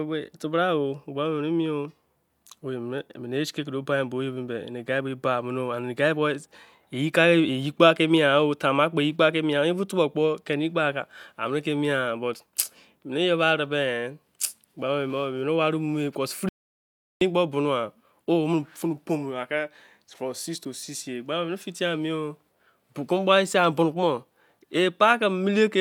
febra oh emio, mene hk ke bin-bo mi-ne, emi guy be bai mine-ye be ye jee ene mie anyo freedom din kpo buno wa phone kpo pomo, 6to6 mene fit, e pa-ke mularu,